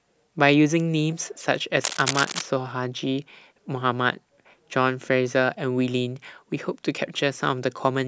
By using Names such as Ahmad Sonhadji Mohamad John Fraser and Wee Lin We Hope to capture Some of The Common